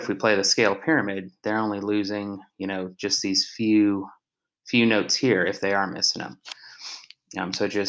if we play the scale pyramid, they're only losing, you know, just these few few notes here if they are missing them. Um, so